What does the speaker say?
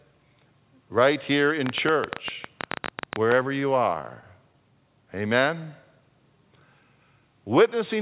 right here in church, wherever you are. Amen. Witnessing